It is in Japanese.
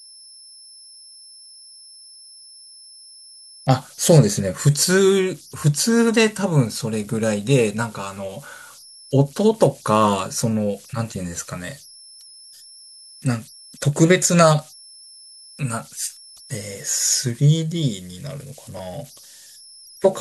あ、そうですね。普通、普通で多分それぐらいで、なんかあの、音とか、その、なんていうんですかね。なん特別なな、すえー 3D になるのかなとか